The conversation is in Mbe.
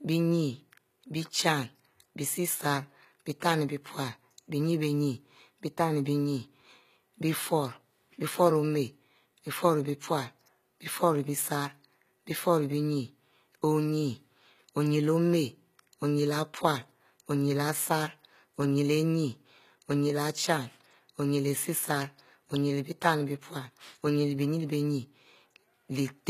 bienne bie chin bie sesiari bietamipule bie nibienn, bic te mbinne bic furro, bie furro oman furro bie phle bie furro bie sarri bicfurro bie ninne, bie furro bie chin, bie furro bie sesria bie ferro leh bie tamipule, bie furro leh bie nibnn bie furro leh